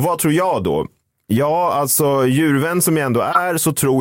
vad tror jag då? Ja, alltså djurvän som jag ändå är så tror